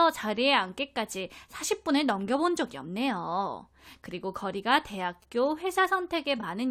자리에 앉기까지 40분을 넘겨본 적이 없네요. 그리고 거리가 대학교, 회사 선택에 많은